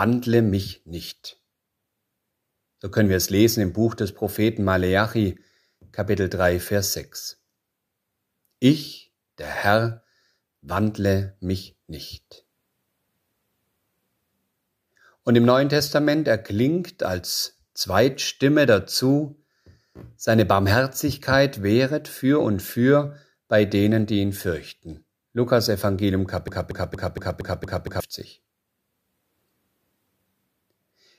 wandle mich nicht. So können wir es lesen im Buch des Propheten Maleachi, Kapitel 3, Vers 6. Ich, der Herr, wandle mich nicht. Und im Neuen Testament erklingt als Zweitstimme dazu seine Barmherzigkeit wehret für und für bei denen, die ihn fürchten. Lukas Evangelium Kapitel 50.